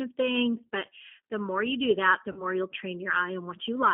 of things. But the more you do that, the more you'll train your eye on what you